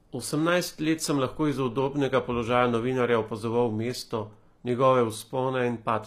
Osemnajst let sem lahko iz udobnega položaja novinarja opazoval mesto, njegove vzpone in